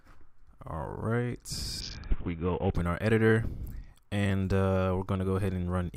all right, if we go open our editor and uh, we're gonna go ahead and run